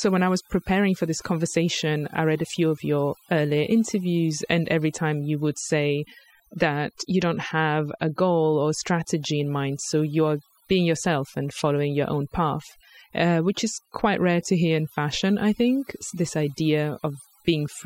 when I was preparing for this conversation, I read a few of your earlier interviews, and every time you would say that you don't have a goal or strategy in mind. So you are being yourself and following your own path, uh, which is quite rare to hear in fashion, I think. this idea of being free,